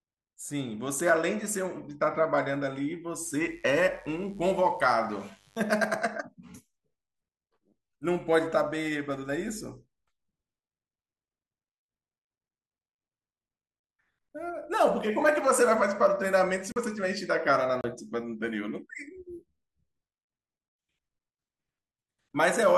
Sim, você além de ser um- de estar trabalhando ali, você é um convocado. Não pode estar bêbado, não é isso? Ah, Não, porque como é que você vai participar do treinamento se você tiver enchido a cara na noite anterior? Mas é